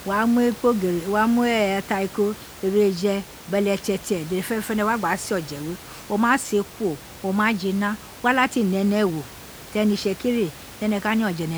wo wa mu ikpogiri wo wa mu ikpogiri wo wa mu ataiko igherefe, bẹlẹtẹtẹ tede fẹnẹfenẹ wa gba se ọfẹ we, wọ wa se kuro o ma fina wa lati nẹ ni ewọ teri ẹnẹ itsekiri di ene ka nẹ ofẹ ene